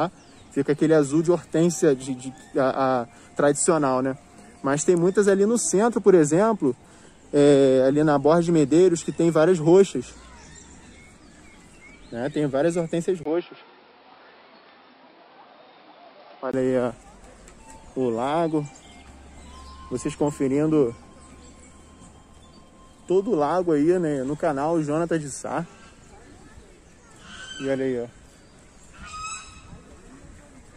Fica aquele azul de hortência de, de a, a, tradicional, né? Mas tem muitas ali no centro, por exemplo, é, ali na borda de Medeiros, que tem várias roxas. Né? Tem várias hortênsias roxas. Olha aí, ó. O lago. Vocês conferindo todo o lago aí, né? No canal Jonathan de Sá. E olha aí, ó.